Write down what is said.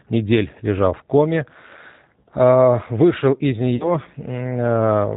недель лежал в коме. Э, вышел из нее, вернулся,